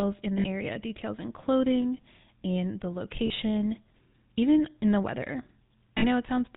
in area, details in clothing, in the location, even in the weather. I know it sounds